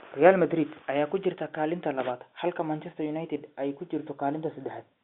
Real Madrid ayaa ku jirta kaalinta labaad halka Manchester United ay ku jirto kaalinta seddexaad.